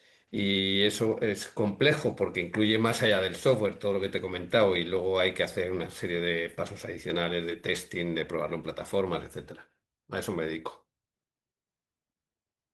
Y eso es complejo porque incluye más allá del software todo lo que te he comentado y luego hay que hacer una serie de pasos adicionales de testing, de probarlo en plataformas, etcétera. A eso me dedico.